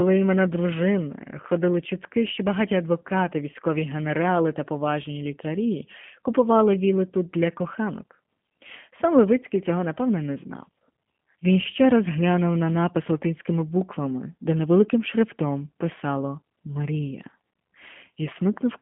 були імена дружин. Ходили чутки, що багаті адвокати, військові генерали та поважні лікарі купували віли тут для коханок. Сам Левицький цього, напевне, не знав. Він ще раз глянув на напис латинськими буквами, де невеликим шрифтом писало Марія, і смикнув